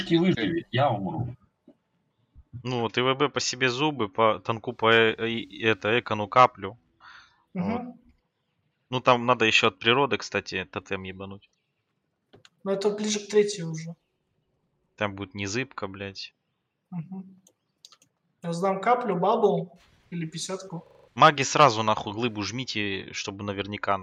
мишке выживет, я умру. Ну, вот и ВБ по себе зубы, по танку по э, э, это экону каплю. Угу. Вот. Ну, там надо еще от природы, кстати, тотем ебануть. Ну, это ближе к третьей уже. Там будет незыбка, блядь. Угу. Я сдам каплю, бабл или писятку? Маги сразу нахуй глыбу жмите, чтобы наверняка